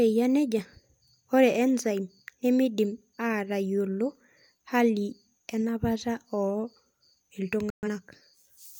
eyia nejia, ore Enzyme nemeidimi aatayiolo hali enapata ooo iltung'anak?